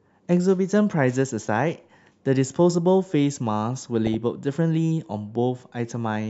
exorbitant prices aside the disposable face masks were labelled differently on both itemised